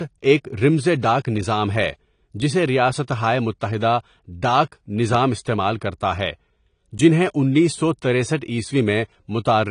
ایک رمزِ ڈاک نظام ہے جسے ریاستہائے متحدہ ڈاک نظا٘م استعمال کرتا ہے جنہیں انیس سو ترسٹھ عیسوی میں متعارف